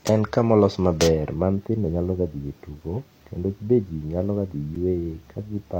en kamo los maber ma nyithindo nyalo ga dhiye tugo kendo be ji nyalo ga dhi yueye ka giparo